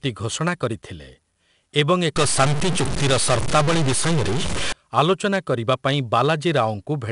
ଘୋଷଣା କରିଥିଲେ, ଏବଂ ଏକ ଶାନ୍ତି ଚୁକ୍ତିର ସର୍ତ୍ତାବଳୀ ବିଷୟରେ ଆଲୋଚନା କରିବାପାଇଁ ବାଲାଜୀ ରାଓଙ୍କୁ